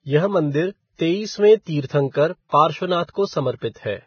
यह मंदिर तेईसवें तीर्थंकर पार्श्वनाथ को समर्पित है।